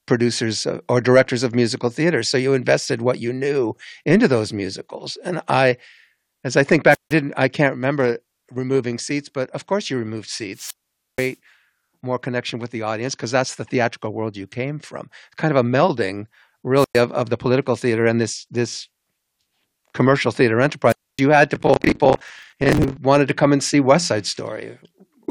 producers or directors of musical theater, so you invested what you knew into those musicals. And I, as I think back, didn't, I can't remember removing seats, but of course you removed seats more connection with the audience because that's the theatrical world you came from. Kind of a melding really of, of the political theater and this this commercial theater enterprise you had to pull people in who wanted to come and see West Side Story.